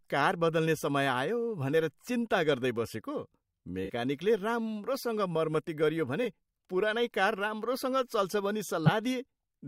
Car बदल्ने समय आयो भनेर चिन्ता गर्दै बसेको, मेकानिकले राम्रोसँग मर्मती गरियो भने पुरानै कार राम्रोसँग चल्छ भनी सल्लाह दिए।